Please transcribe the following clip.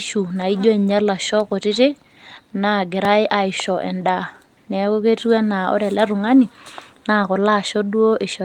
naijo ninye ilasho kutiti naagirai aisho endaa. Neaku ketu anaa kore ele tung'ani naa kuloasho duoo